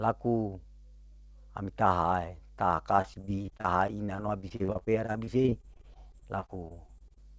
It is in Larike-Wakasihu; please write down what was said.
laku ami tahaae, taha kasbi, tahai inano abise papea aer abise, laku